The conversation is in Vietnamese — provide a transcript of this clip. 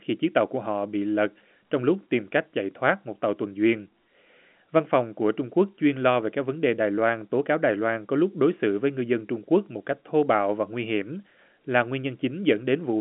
khi chiếc tàu của họ bị lật trong lúc tìm cách chạy thoát một tàu tuần duyên. Văn phòng của Trung Quốc chuyên lo về các vấn đề Đài Loan tố cáo Đài Loan có lúc đối xử với người dân Trung Quốc một cách thô bạo và nguy hiểm, là nguyên nhân chính dẫn đến vụ